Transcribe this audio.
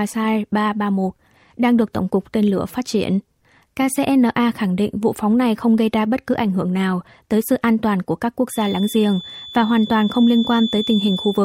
Pulhasai 331, đang được Tổng cục Tên lửa phát triển. KCNA khẳng định vụ phóng này không gây ra bất cứ ảnh hưởng nào tới sự an toàn của các quốc gia láng giềng và hoàn toàn không liên quan tới tình hình khu vực.